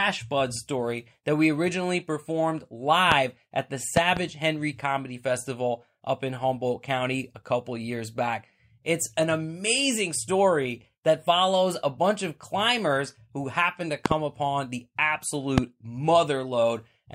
Bud story that we originally performed live at the Savage Henry Comedy Festival up in Humboldt County a couple years back. It's an amazing story that follows a bunch of climbers who happened to come upon the absolute mother lode.